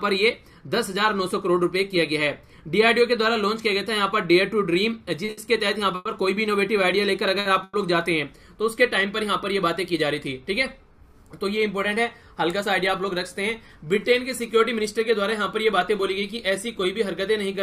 पर ये दस हज़ार नौ सौ करोड़ रुपए किया गया है डीआरडीओ के द्वारा लॉन्च किया गया था यहाँ पर डेयर टू ड्रीम जिसके तहत यहाँ पर कोई भी इनोवेटिव आइडिया लेकर अगर आप लोग जाते हैं तो उसके टाइम पर यहाँ पर ये बातें की जा रही थी ठीक है तो ये इंपॉर्टेंट है हल्का सा आइडिया आप लोग रखते हैं ब्रिटेन के सिक्योरिटी मिनिस्टर के द्वारा यहाँ पर ये बातें बोली गई कि ऐसी कोई भी हरकतें नहीं